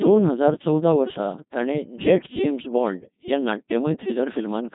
दोन हजार चवदा वर्सा ताणें 'जॅट जेम्स बॉण्ड' ह्या नाट्यमय थ्रिलर फिल्मांत